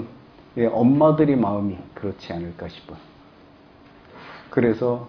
엄마들의 마음이 그렇지 않을까 싶어 그래서